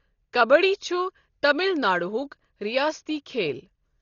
کَبَڑّی چھُ تمِل ناڈوٗ ہُک رِیاستی کھیل۔